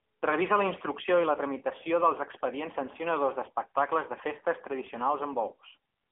Revisa la instrucció i la tramitació dels expedients sancionadors d'espectacles de festes tradicionals amb bous.